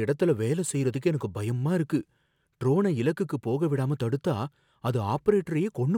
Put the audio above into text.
இடத்துல வேலை செய்றதுக்கு எனக்கு பயமா இருக்கு, ட்ரோனை இலக்குக்கு போக விடாம தடுத்தா அது ஆபரேட்டரையே கொன்னு